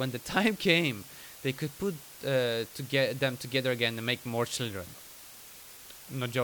when the time came, they could put uh, them together again and make more children. I'm not